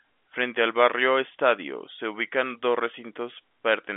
Frente al barrio Estadio, se ubican dos recintos